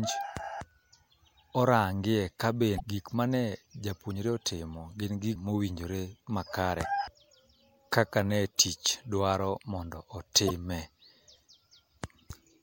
orangie kabende gik mane japuonjre otimo gin gigo mowinjore makare. Kaka ne tich dwaro mondo otime.